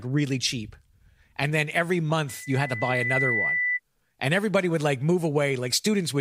really cheap, and then every month you had to buy another one, and everybody would like move away. Like students would